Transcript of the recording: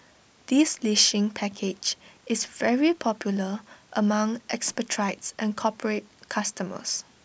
this leasing package is very popular among expatriates and corporate customers